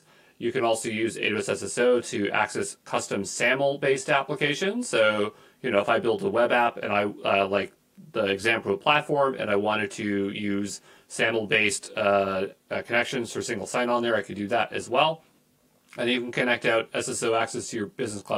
you can also use AWS SSO to access custom SAML-based applications. So, you know, if I build a web app and I uh, like the ExamPro platform and I wanted to use SAML-based uh, uh, connections for single sign-on there, I could do that as well. And you can connect out SSO access to your business cloud